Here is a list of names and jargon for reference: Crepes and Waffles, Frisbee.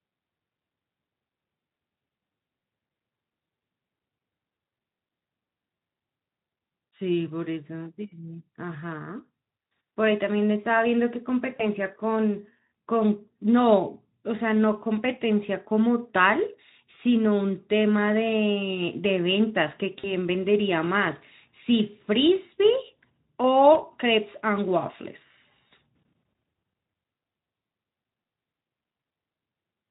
Sí, por eso. Sí, sí. Ajá. Por ahí también estaba viendo que competencia con, con, no, o sea, no competencia como tal, sino un tema de, de ventas, que quién vendería más, si frisbee o crepes and waffles.